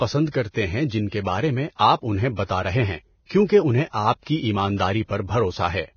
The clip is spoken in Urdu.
پسند کرتے ہیں جن کے بارے میں آپ انھیں بتا رہے ہیں کیونکہ انھیں آپ کی ایمانداری پر بھروسا ہے۔